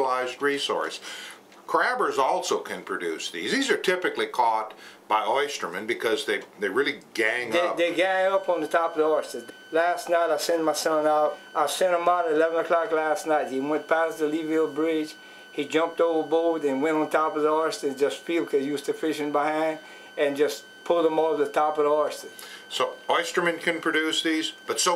resource. Crabbers also can produce these. These are typically caught by oystermen because they, they really gang they, up. They gang up on the top of the oysters. Last night I sent my son out. I sent him out at 11 o'clock last night. He went past the Leeville Bridge. He jumped overboard and went on top of the oyster and just feel because he used to fishing behind and just pulled them off the top of the oyster. So oystermen can produce these, but so